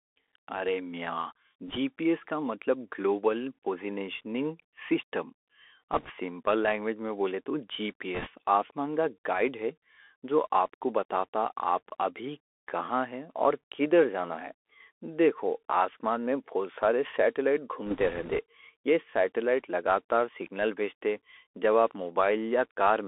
ارے میاں، جی پی ایس کا مطلب گلوبل پوزیشننگ سسٹم۔ اب سمپل لینگویج میں بولے تو جی پی ایس آسمان کا گائیڈ ہے جو آپ کو بتاتا، آپ ابھی کہاں ہے اور کدھر جانا ہے، دیکھو۔ آسمان میں بہت سارے سیٹیلائٹ گھومتے رہتے، یہ سیٹیلائٹ لگاتار سگنل بھیجتے۔ جب آپ موبائل یا کار